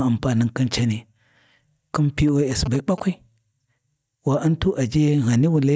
ampani khi cani khin POS be bakwi wa U’n tu ajiyai ghani wa Lai